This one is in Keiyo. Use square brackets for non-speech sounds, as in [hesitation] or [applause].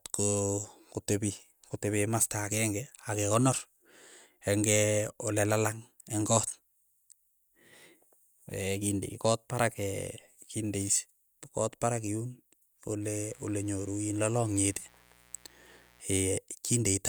ko kotepi kotepe masta akenge. akekonor eng' [hesitation] olelalang, eng' koot, [hesitation] kindei koot parak [hesitation] kindei koot parak yun ole ole nyoru iin lalangiet [hesitation] kindei